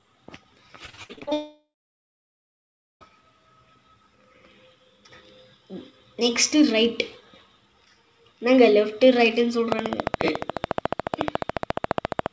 எப்போ next right நாங்கள் left ரைட்டுன்னு சொல்கிறானுங்க